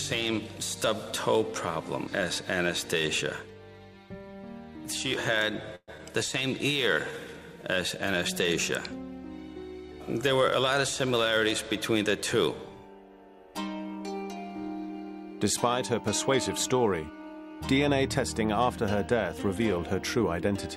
same stub toe problem as Anastasia. She had the same ear as Anastasia. There were a lot of similarities between the two. Despite her persuasive story, DNA testing after her death revealed her true identity.